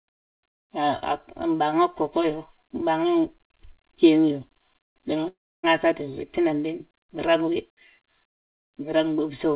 a mbaaŋa ggogo yo, mbaaŋa jéeŋ yo. Binŋaasat ŋaasate gi, binan bine birab wi, birabwi bisów.